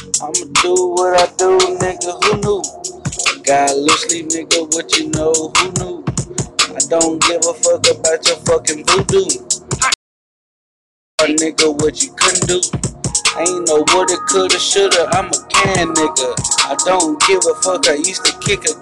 I'ma do what I do, nigga. Who knew? Got loose leaf, nigga. What you know? Who knew? I don't give a fuck about your fucking voodoo. hard, nigga. What you couldn't do. I ain't no woulda, coulda, shoulda, I'm a can nigga. I don't give a fuck, I used to kick a